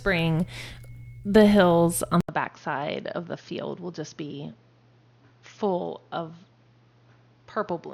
spring, the hills on the backside of the field will just be full of purple